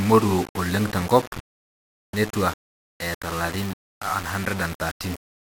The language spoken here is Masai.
moruo oleng tenkop netwa etalarin 113.